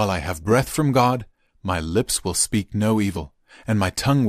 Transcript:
I have breath from God, my lips will speak no evil, and my tongue